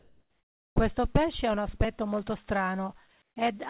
Questo pesce ha un aspetto molto strano ed